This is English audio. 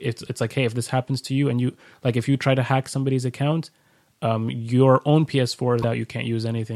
it's it's like hey, if this happens to you and you like if you try to hack somebody's account, um, your own PS4 out. You can't use anything,